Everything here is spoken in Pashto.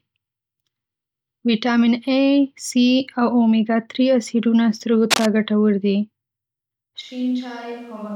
ویټامین A، C، او اومیګا-۳ اسیدونه سترګو ته ګټور دي. شین چای او